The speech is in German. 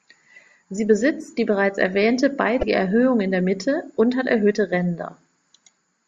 Sie besitzt die bereits erwähnte beidseitige Erhöhung in der Mitte und hat erhöhte Ränder.